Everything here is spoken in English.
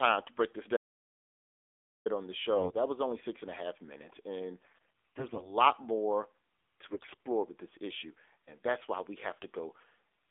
time to break this down. on the show, that was only six and a half minutes, and there's a lot more to explore with this issue. And that's why we have to go